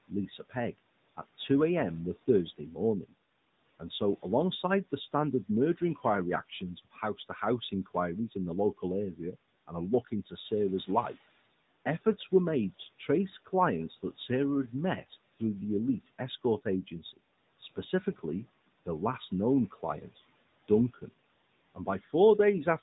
Lisa Pegg, at 2am the Thursday morning. And so, alongside the standard murder inquiry actions of house to house inquiries in the local area and a look into Sarah's life, efforts were made to trace clients that Sarah had met through the elite escort agency, specifically her last known client, Duncan. And by four days after